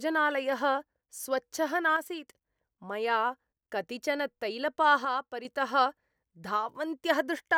भोजनालयः स्वच्छः नासीत्, मया कतिचन तैलपाः परितः धावन्त्यः दृष्टाः।